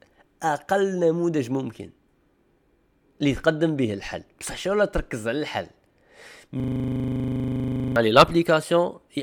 اقل نموذج ممكن اللي تقدم به الحل بصح شو تركز على الحل لي لابليكاسيون